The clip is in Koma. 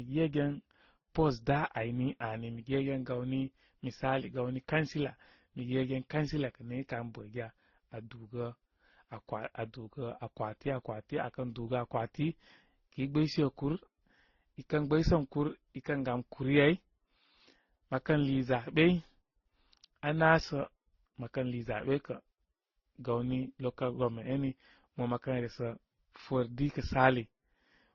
gegen post dá áyni ani. Be gegen gawni, misali gawni councillor mi gegen councillor kə niŋ kə kə an bə giya? Adúgəakwa adúgə akwati akwati. Akən dúgə akwati, kəy gbəy sé kúr, ikən gbəyəm kúr ikən gam kuriyayi. Mə kən lii za ɓey, aná sə, mə kən lii za ɓey kə gawni local government éni. Mo mə kən resə fufore di kə sali.